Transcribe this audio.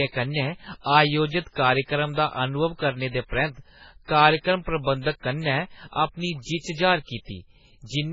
कन्नै आयोजत कार्यक्रम दा अनुभव करने दे परैंत्त कार्यक्रम प्रबंधक कन्नै अपनी जिच्च जाह्‌र कीती जि'न्नै